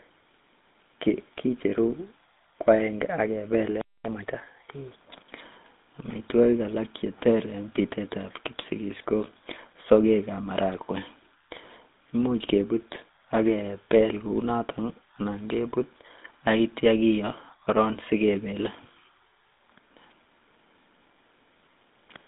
kicheru ko agenge akebelen mwaita. Amitwogik alak cheter en bitetab kipsigis ko sogek ab marakwek, imuch kebut ak kebel kounoton ih ak itya kiyoo korong sikebele.